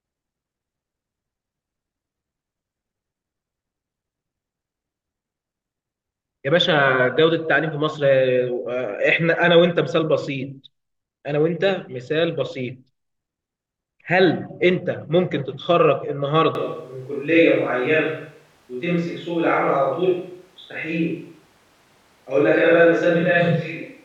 يا باشا جودة التعليم في مصر آه، احنا انا وانت مثال بسيط انا وانت مثال بسيط هل انت ممكن تتخرج النهارده من كلية معينة وتمسك سوق العمل على طول مستحيل اقول لك انا بقى المثال بتاعي المثير